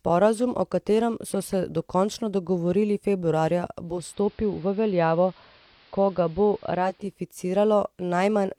Sporazum, o katerem so se dokončno dogovorili februarja, bo stopil v veljavo, ko ga bo ratificiralo najmanj